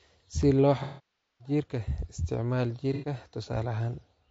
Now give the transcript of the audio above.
"Si loo jiirka, isticmaal jiirka tusaale ahaan.